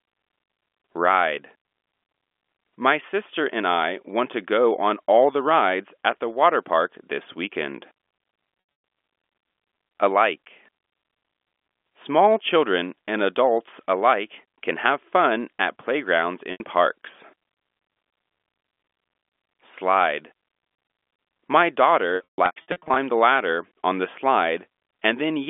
Ride my sister and I want to go on all the rides at the water park this weekend. Alike. Small children and adults alike can have fun at playgrounds in parks. Slide. My daughter likes to climb the ladder on the slide and then